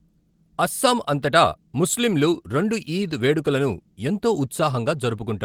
అస్సాం అంతటా ముస్లింలు రెండు ఈద్ వేడుకలను ఎంతో ఉత్సాహంగా జరుపుకుంటారు.